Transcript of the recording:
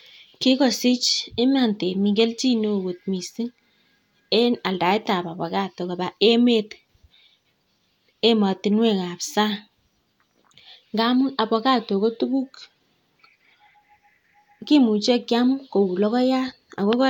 Kikosich iman temik keljin missing eng aldaet ab (ovacado) kobaa emet ab sang ngamuu kimuchee keam ko lokoyat